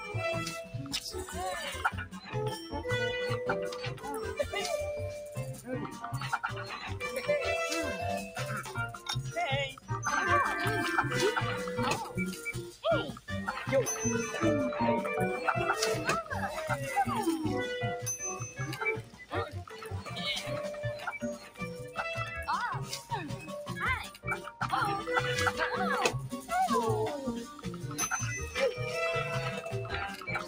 Thank you.